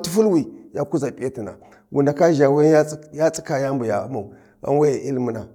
tifful wi ya kuza p’iyatina wu ndaka zha wuyan ya kuza tsi ya tsika yani buya ummau ghan wee ilimina